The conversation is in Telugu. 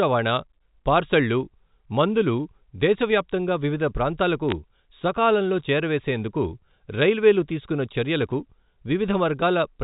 రవాణా, పార్శళ్లు, మందులు దేశ వ్యాప్తంగా వివిధ ప్రాంతాలకు సకాలంలో చేరేవేసేందుకు రైల్వేలు తీసుకున్న చర్యలకు వివిధ వర్గాల